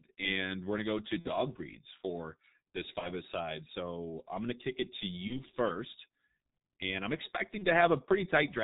And we're going to go to dog breeds for this five aside. So I'm going to kick it to you first. And I'm expecting to have a pretty tight